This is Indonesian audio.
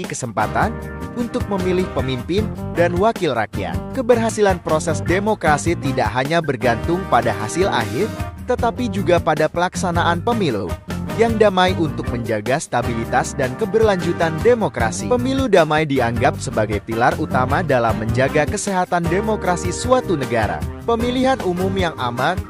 kesempatan untuk memilih pemimpin dan wakil rakyat. Keberhasilan proses demokrasi tidak hanya bergantung pada hasil akhir, tetapi juga pada pelaksanaan pemilu yang damai untuk menjaga stabilitas dan keberlanjutan demokrasi. Pemilu damai dianggap sebagai pilar utama dalam menjaga kesehatan demokrasi suatu negara. Pemilihan umum yang aman